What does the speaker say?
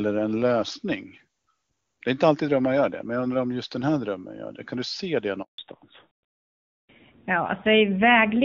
en lösning? Det är inte alltid drömmar gör det, men jag undrar om just den här drömmen gör det. Kan du se det någonstans? Ja, alltså i vägledning